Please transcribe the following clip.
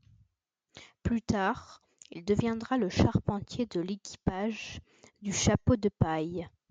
Plus tard, il deviendra le charpentier de l'Équipage du chapeau de paille.